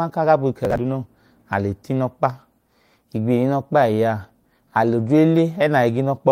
ka ga bu chẹ ga duu non, ale t’imokpa igbihi ni nọkpa iyaa, alodre le ẹna i g’inọkpa